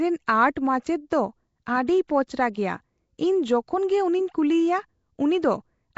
Art ᱢᱟᱪᱮᱫ ᱫᱚ ᱟᱹᱰᱤᱭ ᱯᱚᱪᱨᱟ ᱜᱮᱭᱟ ᱾ ᱤᱧ ᱡᱚᱠᱷᱚᱱ ᱜᱮ ᱩᱱᱤᱧ ᱠᱩᱞᱤᱭᱮᱭᱟ, ᱩᱱᱤ ᱫᱚ